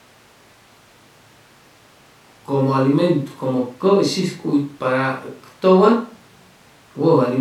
como alimentu como cʉshijcuy para tʉwan wʉjʉ